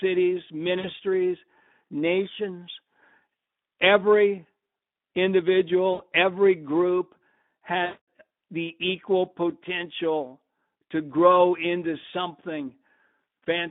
cities, ministries, nations. Every individual, every group has the equal potential to grow into something